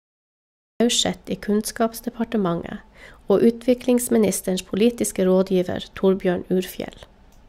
Per Maurseth i Kunnskapsdepartementet og utviklingsministerens politiske rådgiver Torbjørn Urfjell.